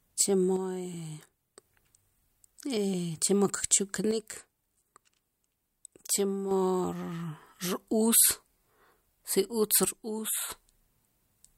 chemo chemo kchuknik chemo r-uus si utz r-uus